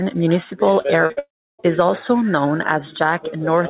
Municipal Airport is also known as Jack Northrop